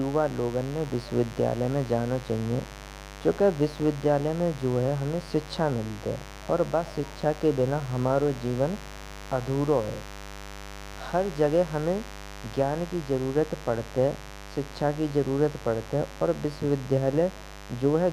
युवा लोग ने विश्वविद्यालये में जानो चाहियें। चूंकि विश्वविद्यालये में हमें शिक्षा मिलते और ब शिक्षा के बिना हमारो जीवन अधूरो है। हर जगह हमें ज्ञान की जरूरत पडते शिक्षा की जरूरत पड़ते, और विश्वविद्यालये ज्ञान